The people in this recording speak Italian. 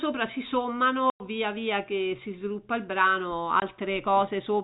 sopra si sommano via via che si sviluppa il brano, altre cose sopra,